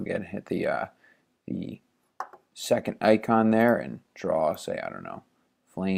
ahead and hit the, uh, the second icon there and draw, say, I don't know, flames